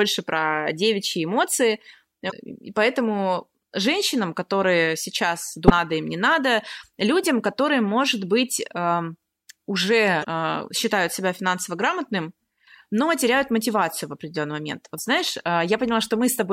больше про девичьи эмоции. И поэтому женщинам, которые сейчас надо им, не надо, людям, которые, может быть, эм, уже э, считают себя финансово грамотным, но теряют мотивацию в определенный момент. Вот знаешь, э, я поняла, что мы с тобой